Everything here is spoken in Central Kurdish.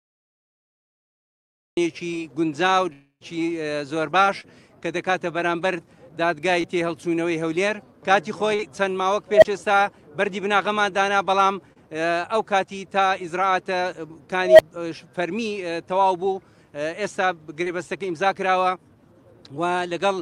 شوێنێکی گونجاو شوێکی زۆر باش کە دەکاتە بەرامبەر دادگای تێ هەڵچوونەوەی هەولێر کاتی خۆی چەند ماوەک پێشێستا بەری بناغەمان دانا بەڵام ئەو کاتی تا ئیزراعاتەکانی فەرمی تەواو بوو ئێستا گرێبەستەکە ئیمزا کراوە و لەگەڵ